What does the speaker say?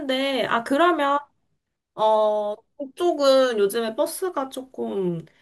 했는데, 아, 그러면, 어, 동쪽은 요즘에 버스가 조금,